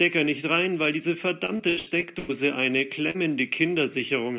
Stecker nicht rein, weil diese verdammte Steckdose eine klemmende Kindersicherung